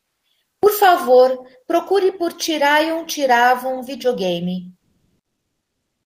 Por favor, procure por Thirayum Theeravum video game.